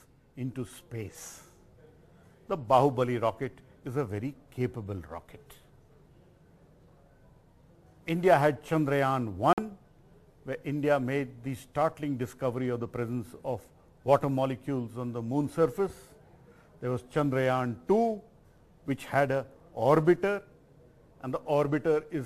into space. The Bahubali rocket is a very capable rocket. India had Chandrayaan 1, where India made the startling discovery of the presence of water molecules on the moon surface. There was Chandrayaan 2, which had a orbiter and the orbiter